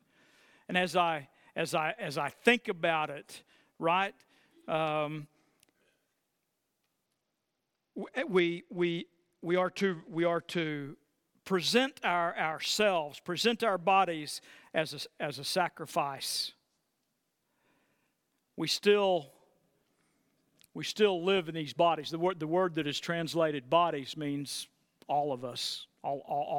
And as I as I as I think about it, right? Um, we we we are to, we are to present our, ourselves, present our bodies as a, as a sacrifice. We still, we still live in these bodies. The word, the word that is translated bodies means all of us, all, all,